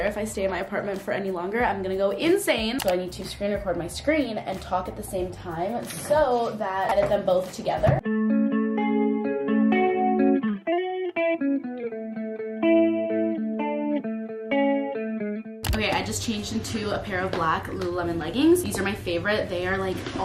if I stay in my apartment for any longer, I'm gonna go insane. So I need to screen record my screen and talk at the same time so that edit them both together. just changed into a pair of black Lululemon leggings. These are my favorite. They are like